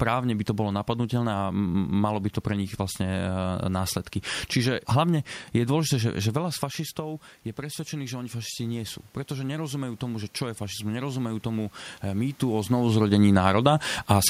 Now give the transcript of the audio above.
právne by to bolo napadnutelné a malo by to pre nich vlastne e, následky. Čiže hlavne je dôležité, že, že veľa z fašistov je presvedčených, že oni fašisti nie sú, pretože nerozumejú tomu, že čo je fašizmus, nerozumejú tomu e, mýtu o znovuzrodení národa a